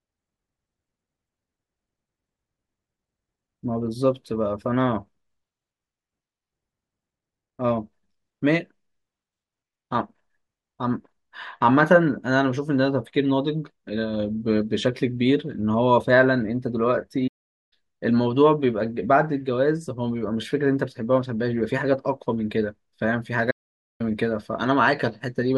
ما بالظبط بقى فانا اه مي... آه. عم... عامة أنا أنا بشوف إن ده تفكير ناضج آه، ب- بشكل كبير إن هو فعلا أنت دلوقتي الموضوع بيبقى الج- بعد الجواز هو بيبقى مش فكرة أنت بتحبها ولا ما بتحبهاش بيبقى في حاجات أقوى من كده فاهم في حاجات من كده فأنا معاك على الحتة دي